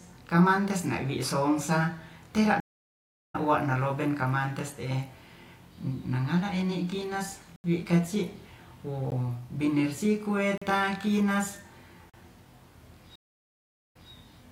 kamangkes na wi songsa tera nalobe kamante te'e nangana nen kinas wi kaci binersi koe ta kinas